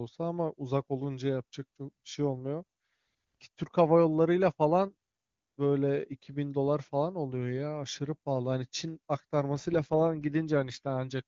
olsa ama uzak olunca yapacak çok bir şey olmuyor. Ki Türk Hava Yolları'yla falan böyle 2000 dolar falan oluyor ya aşırı pahalı. Hani Çin aktarmasıyla falan gidince hani işte ancak